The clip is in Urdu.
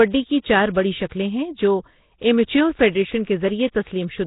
کبڈی کی چار بڑی شکلیں ہیں جو امیچور فیڈریشن کے ذریعہ تسلیم